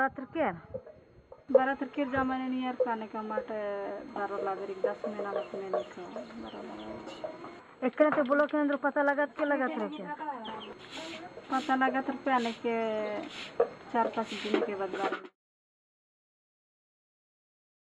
बरात के बरात के जमाने नहीं यार खाने का मट बारह लागे दस महीना मत महीने का एक रहते बोलो के अंदर पता लगा के लगा क्या पता लगा पे आने के चार पांच दिन के बाद बारह